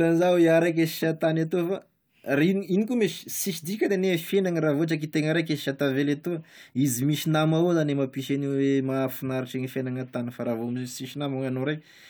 anzao iaho raiky e sisa an-tagny atoy fa, r'ino ino koa mes- sisy dikany agnie fiaignana raha vao ohatry ki tena raiky e sisa tavela etoa, izy misy nama avao zany e mampisy an'io e mahafinaritry ny fiaignana an-tany fa raha vao mis- sisy nama hoe anao raiky da sisy dikany aloha.